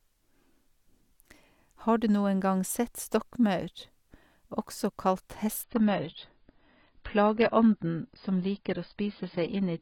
Har du noen gang sett stokkmaur, også kalt hestemaur, plageånden som liker å spise seg inn i